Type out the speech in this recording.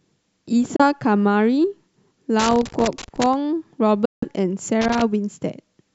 Isa Kamari Lau Kuo Kwong Robert and Sarah Winstedt